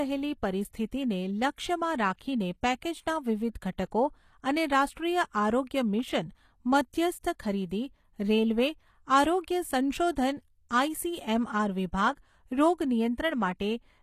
રહેલી પરિસ્થિતિને લક્ષ્યમાં રાખીને પેકેજના વિવિધ ઘટકો અને રાષ્ટ્રીય આરોગ્ય મિશન, મધ્યસ્થ ખરીદી, રેલવે, આરોગ્ય સંશોધન આઈસીએમઆર વિભાગ, રોગ નિયંત્રણ માટે